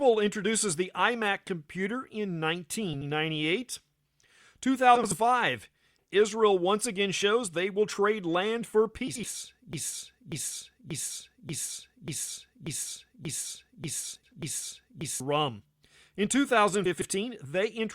Apple introduces the iMac computer in 1998. 2005, Israel once again shows they will trade land for peace. You drum. In 2015, they